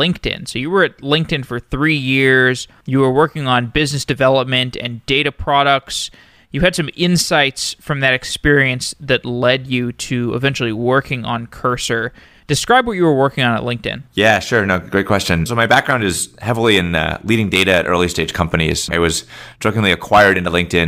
LinkedIn. So, you were at LinkedIn for three years, you were working on business development and data products. You had some insights from that experience that led you to eventually working on Cursor. Describe what you were working on at LinkedIn. Yeah, sure. No, great question. So my background is heavily in uh, leading data at early stage companies. I was jokingly acquired into LinkedIn.